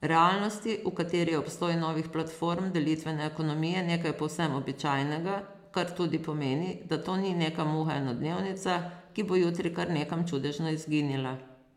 Realnosti, v kateri je obstoj novih platform delitvene ekonomije nekaj povsem običajnega, kar tudi pomeni, da to ni neka muha enodnevnica, ki bo jutri kar nekam čudežno izginila.